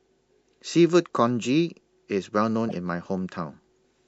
Seafood Congee IS Well known in My Hometown